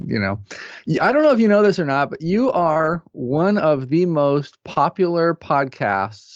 you know, I don't know if you know this or not, but you are one of the most popular podcasts